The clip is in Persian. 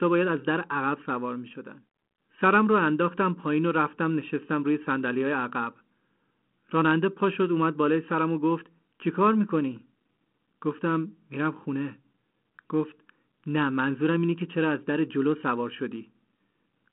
باید از در عقب سوار می شدن. سرم رو انداختم پایین و رفتم نشستم روی سندلی های عقب. راننده پا شد اومد بالای سرم و گفت چی کار میکنی؟ گفتم میرم خونه. گفت نه منظورم اینه که چرا از در جلو سوار شدی؟